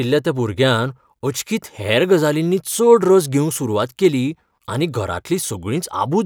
आशिल्ल्या त्या भुरग्यान अचकीत हेर गजालींनी चड रस घेवंक सुरवात केली आनी घरांतलीं सगळींच आबूज